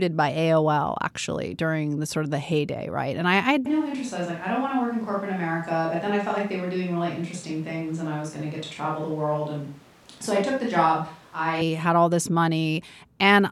by AOL actually during the sort of the heyday, right? And I, I had no interest. I was like, I don't want to work in corporate America, but then I felt like they were doing really interesting things, and I was going to get to travel the world, and so I took the job. I had all this money, and